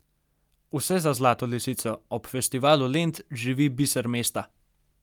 Vse za Zlato lisico, ob Festivalu Lent živi biser mesta!